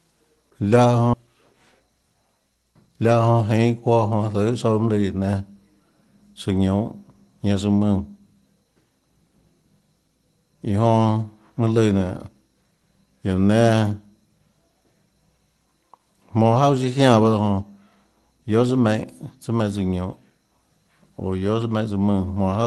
laã liáhã jonã liáhã jonã jeinhå çuoã jonå zøhê tsouã mønâ lùã guióå nénâ søã ñounhå ñanã søã mùnã iã jonã mønâ lùã nénå guióå nénâ jmonå juaà chiâ jiánã bahâ tsøã jonã guiohà tsùà meinhâ tsùà meinhâ tsøã ñounhå oå guiohà søã mùnãjmonå juaà chiâ jiánã bahâ tsøã jonã mønâ lùã iiiå jénhå jeinhå çuoã jonå zøhê tsøã ninâ juáhã jánhå taã lùã juáhà oå jonã juáhã iã guioã tsùà meinhâ jonå tsøã çounã mønã guionã tsùã tsøã manã laihà jonã mønâ lùã guióå nénâ